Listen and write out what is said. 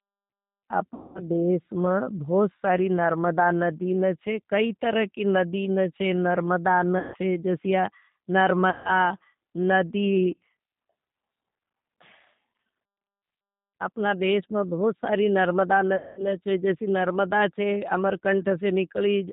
अपना देश में बहुत सारी नर्मदा नदीन चे, कई तरकी नदीन चे, नर्मदान चे, जैसी या नर्मदा नदी है। अपना देश में बहुत सारी नर्मदा चे, जैसी नर्मदा चे, अमरकंथ से निकली,